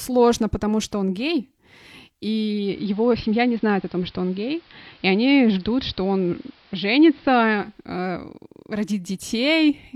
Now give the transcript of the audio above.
сложно, потому что он гей, и его семья не знает о том, что он гей, и они ждут, что он женится, э, родит детей